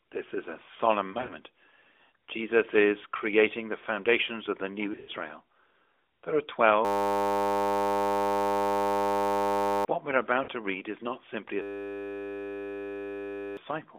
This is a solemn moment. Jesus is creating the foundations of the new Israel. There are twelve What we're about to read is not simply a disciples,